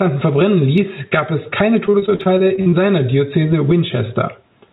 verbrennen ließ, gab es keine Todesurteile in seiner Diözese Winchester.